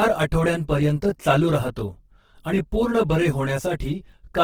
चार आठवड्यांपर्यंत चालू राहतो आणि पूर्ण बरे होण्यासाठी